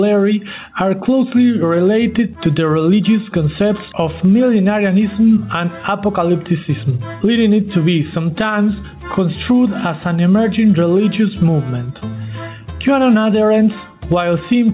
are closely related to the religious concepts of millenarianism and apocalypticism, leading it to be sometimes construed as an emerging religious movement. QAnon adherents, while seeing